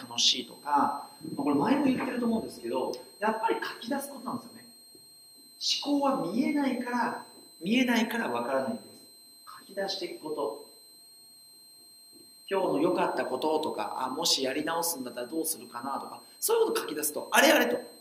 楽しいとかこれ前も言ってると思うんですけどやっぱり書き出すことなんですよね思考は見えないから見えないからわからないんです書き出していくこと今日の良かったこととかあもしやり直すんだったらどうするかなとかそういうこと書き出すとあれあれと